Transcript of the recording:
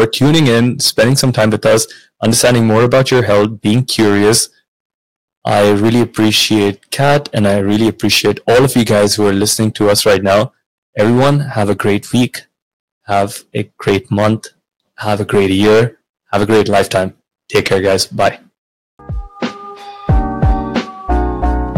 tuning in, spending some time with us, understanding more about your health, being curious. I really appreciate Kat and I really appreciate all of you guys who are listening to us right now. Everyone, have a great week. Have a great month. Have a great year. Have a great lifetime. Take care, guys. Bye.